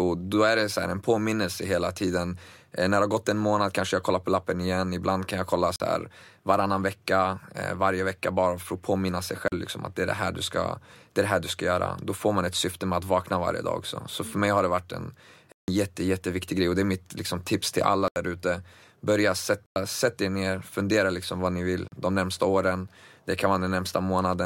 och då är det så en påminnelse hela tiden Eh, när det har gått en månad kanske jag kollar på lappen igen. Ibland kan jag kolla så här varannan vecka, eh, varje vecka bara för att påminna sig själv liksom att det är det, här du ska, det är det här du ska göra. Då får man ett syfte med att vakna varje dag också. Så för mig har det varit en, jätte, jätteviktig grej och det är mitt liksom, tips till alla där ute. Börja sätta, sätt er ner, fundera liksom vad ni vill de närmsta åren. Det kan vara den närmsta månaden.